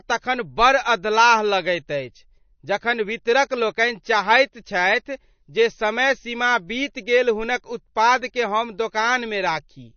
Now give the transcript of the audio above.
तखन बड़ अधलाह लगैत अछि जखन वितरक लोकनि चाहैत छथि जे समय सीमा बीत गेल हुनक उत्पादकेँ हम दोकानमे राखी।